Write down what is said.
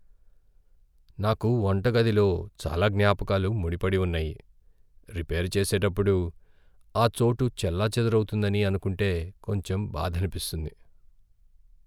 నాకు వంటగదితో చాలా జ్ఞాపకాలు ముడిపడి ఉన్నాయి, రిపేర్ చేసేటప్పుడు ఆ చోటు చెల్లాచెదరవుతుందని అనుకుంటే కొంచెం బాధనిపిస్తుంది.